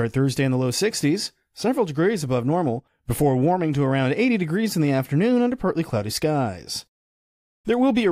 Thursday in the low 60s, several degrees above normal, before warming to around 80 degrees in the afternoon under partly cloudy skies. There will be a